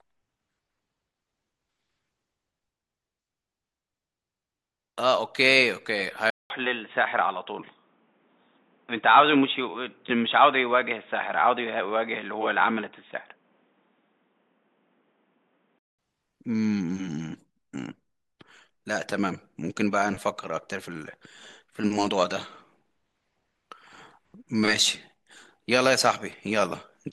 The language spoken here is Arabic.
اه اوكي اوكي هيروح للساحر على طول انت عاوز مش يو... مش عاوز يواجه الساحر عاوز يه- يواجه اللي هو اللي عملت السحر مم. مم. لا تمام ممكن بقى نفكر اكتر في ال... في الموضوع ده ماشي يلا يا صاحبي يلا